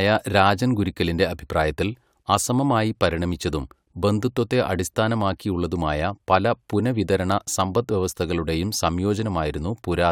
രാജൻ ഗുരുക്കലിന്റെ അഭിപ്രായത്തിൽ അസമമായി പരിണമിച്ചതും ബന്ധുത്വത്തെ അടിസ്ഥാനമാക്കിയുള്ളതുമായ പല പുനഃവിതരണ സമ്പദ്വ്യവസ്ഥകളുടെയും സംയോജനമായിരുന്നു പുരാതന